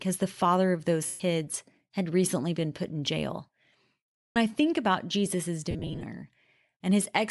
because the father of those kids had recently been put in jail. I think about Jesus' demeanor and his